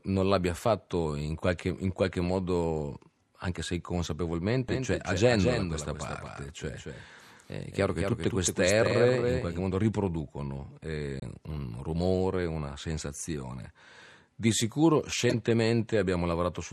non l'abbia fatto in qualche, in qualche, modo, anche se consapevolmente, cioè agendola questa parte. Cioè, eh, è chiaro che tutte queste R in qualche modo riproducono eh, un rumore, una sensazione. Di sicuro scientemente abbiamo lavorato